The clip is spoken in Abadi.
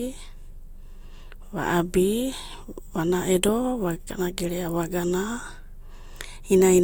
va'abio va'naedo, va'gana gero vagana, ina'inana